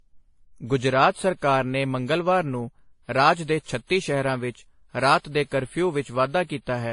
ਗੁਜਰਾਤ ਸਰਕਾਰ ਨੇ ਮੰਗਲਵਾਰ ਨੂੰ ਰਾਜ ਦੇ ਛੱਤੀ ਸ਼ਹਿਰਾਂ ਵਿੱਚ ਰਾਤ ਦੇ ਕਰਫਿਊਵਿੱਚ ਵਾਧਾ ਕੀਤਾ ਹੈ।